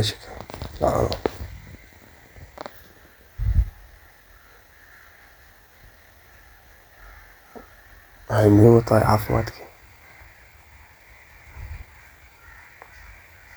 yaasha lacuno, maxay muhiim utahay cafimatka.